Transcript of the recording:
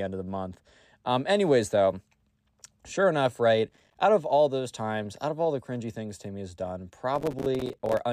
end of the month. Um, anyways, though, sure enough, right? Out of all those times, out of all the cringy things Timmy has done, probably or